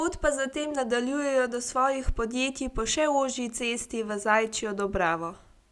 Pot pa zatem nadaljujejo do svojih podjetij po še ožji Cesti v Zajčjo dobravo.